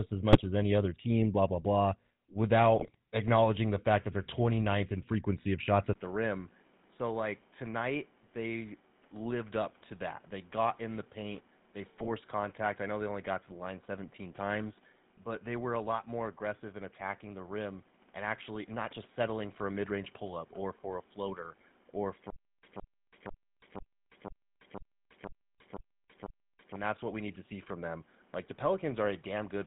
just as much as any other team blah blah blah without acknowledging the fact that they're 29th in frequency of shots at the rim so like tonight they lived up to that they got in the paint they forced contact i know they only got to the line 17 times but they were a lot more aggressive in attacking the rim and actually not just settling for a mid-range pull-up or for a floater or for and that's what we need to see from them like the pelicans are a damn good